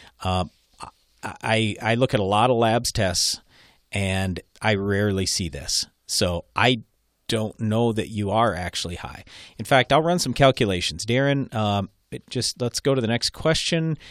Uh, I, I look at a lot of labs tests and I rarely see this. So I don't know that you are actually high. In fact, I'll run some calculations. Darren, um, just let's go to the next question.